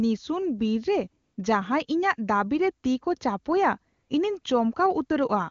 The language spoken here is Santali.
ᱱᱤᱥᱩᱱ ᱵᱤᱨ ᱨᱮ ᱡᱟᱦᱟᱸᱭ ᱤᱧᱟᱹᱜ ᱫᱟᱹᱵᱤᱨᱮ ᱛᱤ ᱠᱚ ᱪᱟᱯᱚᱭᱟ ᱤᱧᱤᱧ ᱪᱚᱢᱠᱟᱣ ᱩᱛᱟᱹᱨᱚᱜᱼᱟ